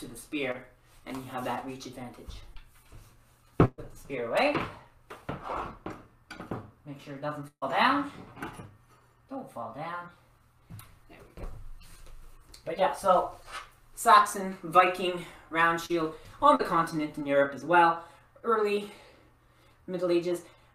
to the spear, and you have that reach advantage. Put the spear away. Make sure it doesn't fall down. Don't fall down. There we go. But yeah, so Saxon, Viking, round shield on the continent in Europe as well. Early Middle Ages,